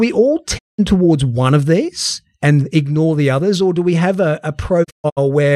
we all tend towards one of these? and ignore the others, or do we have a, a profile where